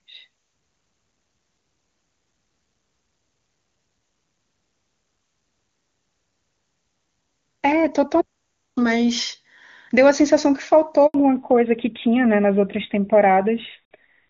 É, totalmente, mas deu a sensação que faltou alguma coisa que tinha, né, nas outras temporadas